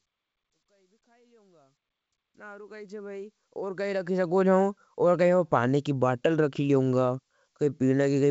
तो काई भी खाई लेंगा। न आरू काई चे भाई और काई रखी सको जाओ और काई में पाने की बाटल रखी लेंगा। कि पीना की काई